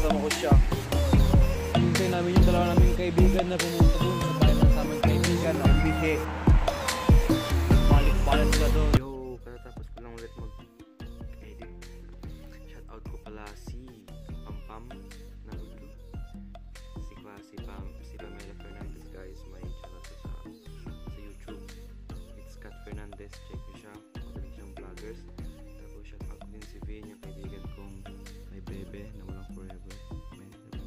check nyo siya magaling siyang vloggers tapos shout out ko din si Vin yung kaibigan kong may bebe na walang forever man